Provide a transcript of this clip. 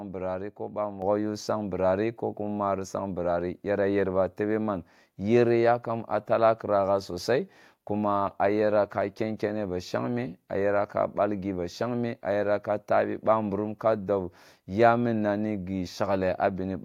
yara yer ba tebe mun yere yakam a tala kira gha sosai kuma a yera ka ken kenne ba shangme, a yere ka bal bal gi ba shangme a yera kata bi bambutum ka dob ya minna ni gi shanhle a bini